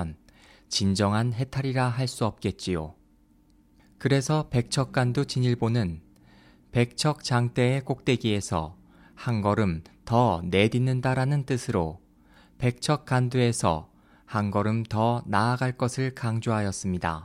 진정한 해탈이라 할 수 없겠지요. 그래서 백척간두 진일보는 백척장대의 꼭대기에서 한 걸음 더 내딛는다라는 뜻으로 백척간두에서 한 걸음 더 나아갈 것을 강조하였습니다.